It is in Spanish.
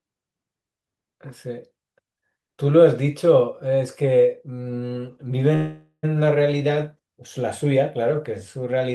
sí. Tú lo has dicho, es que mm, viven una realidad, pues, la suya, claro, que es su realidad,